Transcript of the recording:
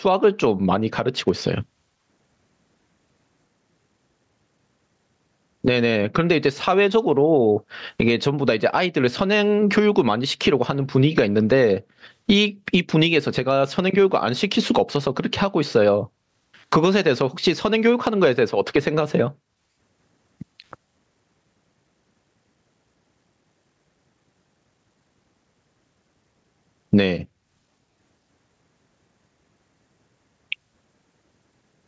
수학을 좀 많이 가르치고 있어요. 네네. 그런데 이제 사회적으로 이게 전부 다 이제 아이들을 선행 교육을 많이 시키려고 하는 분위기가 있는데, 이, 이 분위기에서 제가 선행 교육을 안 시킬 수가 없어서 그렇게 하고 있어요. 그것에 대해서 혹시 선행 교육하는 거에 대해서 어떻게 생각하세요? 네,